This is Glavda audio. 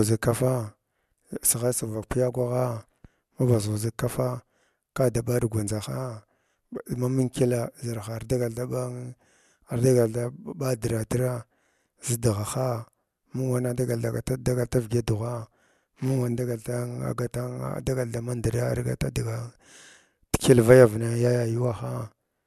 ʒughuʒig kafaa sa sighasig vaka piyaghwa gha maba ʒughʒig kafa kada ɓa argwandʒaha ma mung kyəla zarha ardagal daɓan ardagal daɓadiratra vidahaha mung wana dagal dagata vyəda dughwa mung wan dagal dan da a dagal dama ndiɗa argatsa digan kyəl vayar na ya yayuwaha.